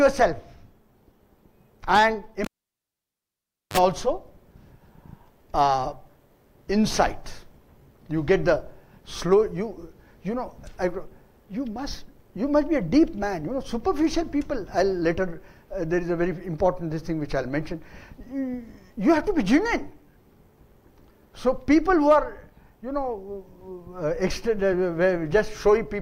yourself and also uh, insight. You get the slow, you, you know, you must, you must be a deep man. You know, superficial people, I'll later uh, there is a very important this thing which I'll mention. You, have to be genuine. So people who are, you know, uh, uh, just showy people,